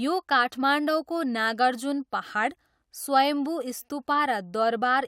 यो काठमाडौँको नागार्जुन पाहाड, स्वयम्भू स्तूपा र दरबार